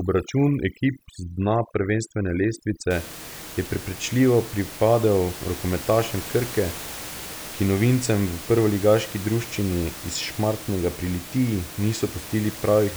Obračun ekip z dna prvenstvene lestvice je prepričljivo pripadel rokometašem Krke, ki novincem v prvoligaški druščini iz Šmartnega pri Litiji niso pustili pravih